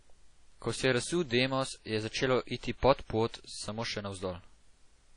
Ko se je razsul Demos, je začelo iti pod pod, samo še navzdol.